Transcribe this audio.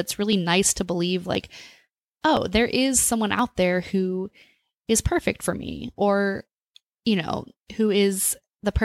It's really nice to believe like oh, there is someone out there who is perfect for me or you know, who is the